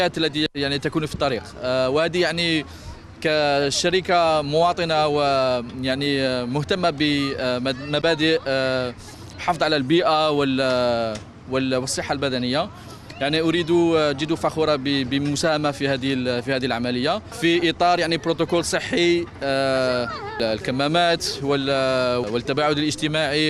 التي يعني تكون في الطريق وهذه يعني كشركة مواطنة ويعني مهتمة بمبادئ الحفظ على البيئه والصحه البدنيه يعني اريد جد فخوره بمساهمه في هذه في هذه العمليه في اطار يعني بروتوكول صحي آه، الكمامات والتباعد الاجتماعي